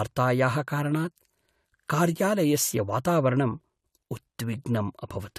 वार्तायाः कारणात् कार्यालयस्य वातावरणम् उद्विग्नम् अभवत्।